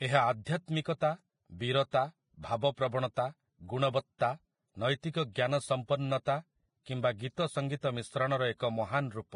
ଏହା ଆଧ୍ୟାତ୍ମିକତା, ବୀରତା, ଭାବପ୍ରବଣତା, ଗୁଣବତ୍ତା, ନୈତିକ ଜ୍ଞାନ ସମ୍ପନ୍ନତା କିମ୍ବା ଗୀତସଙ୍ଗୀତ ମିଶ୍ରଣର ଏକ ମହାନ୍ ରୂପ